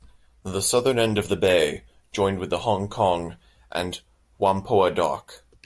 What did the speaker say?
The southern end of the bay joined with the Hong Kong and Whampoa Dock.